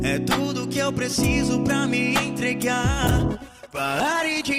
É tudo que eu preciso pra me entregar. Pare de